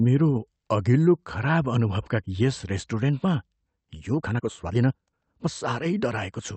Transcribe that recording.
मेरो अघिल्लो खराब अनुभवका यस रेस्टुरेन्टमा यो खानाको स्वाद लिन म साह्रै डराएको छु।